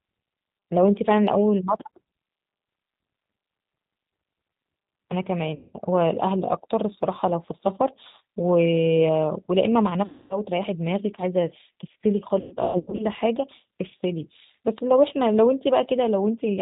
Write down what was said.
لو انت فعلا لاول مره انا كمان والاهل اكتر الصراحه لو في السفر و... ولا اما مع نفسك وتريحي دماغك عايزه تفصلي خالص بقى من كل حاجه افصلي بس لو احنا لو انت بقى كده لو انت